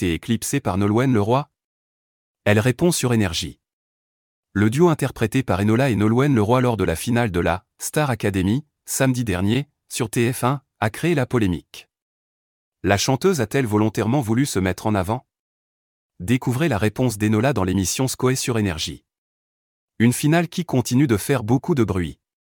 éclipsée par Nolwenn Leroy Elle répond sur Énergie. Le duo interprété par Enola et Nolwenn Leroy lors de la finale de la Star Academy, samedi dernier, sur TF1, a créé la polémique. La chanteuse a-t-elle volontairement voulu se mettre en avant Découvrez la réponse d'Enola dans l'émission Scoé sur Énergie. Une finale qui continue de faire beaucoup de bruit.